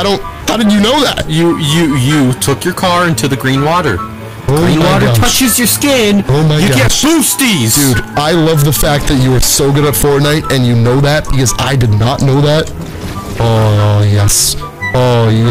don't How did you know that? You you you took your car into the green water. Oh green water gosh. touches your skin. Oh my you gosh. You get boosties. Dude, I love the fact that you are so good at Fortnite and you know that because I did not know that. Oh, oh yes. Oh, yes.